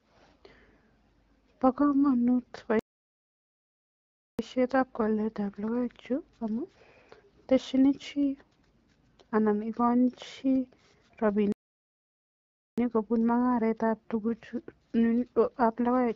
Bo kamanut boisietab koletab logoechu amun teshinichi anan ikoni chi rapinik kobun mungaretab tuguchuab logoek